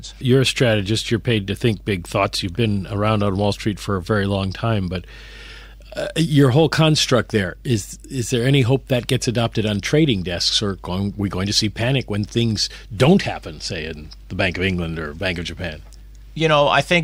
You're a strategist. You're paid to think big thoughts. You've been around on Wall Street for a very long time, but. Uh, your whole construct there is is there any hope that gets adopted on trading desks or going, are we going to see panic when things don't happen say in the Bank of England or Bank of Japan you know, I think